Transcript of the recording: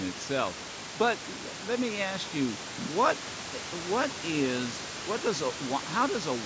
itself. But let me ask you what what is what does a how does a